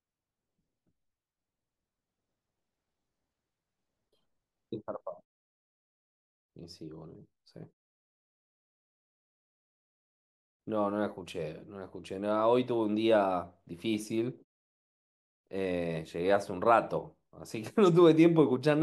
Y sí, boludo. sí. No, no la escuché, no la escuché. No, hoy tuve un día difícil. eh, llegué hace un rato, así que no tuve tiempo de escuchar